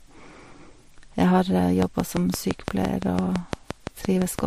Jeg har jobba som sykepleier og trives